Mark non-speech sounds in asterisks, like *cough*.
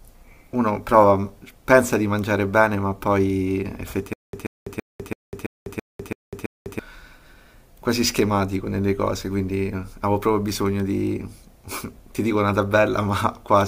uno prova, pensa di mangiare bene, ma poi effettivamente quasi schematico nelle cose, quindi avevo proprio bisogno di, *laughs* ti dico una tabella, ma quasi